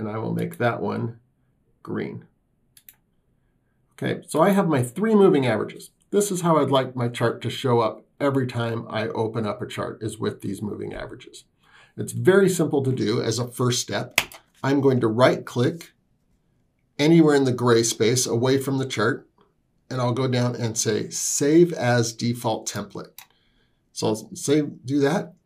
and I will make that one green. Okay, so I have my three moving averages. This is how I'd like my chart to show up every time I open up a chart is with these moving averages. It's very simple to do as a first step. I'm going to right click anywhere in the gray space away from the chart and I'll go down and say save as default template. So I'll save, do that,